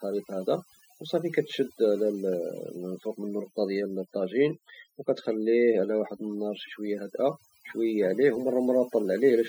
هذا وصافي كتشد الطاجين بالغطاء ديالو وكتخليه على واحد النار هادئة بشوية عليه، ومرة مرة طلل عليه باش إذا